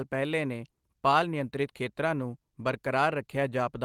ਪਹਿਲੇ ਨੇ ਪਾਲ ਨਿਯੰਤਰਿਤ ਖੇਤਰਾਂ ਨੂੰ ਬਰਕਰਾਰ ਰੱਖਿਆ ਜਾਪਦਾ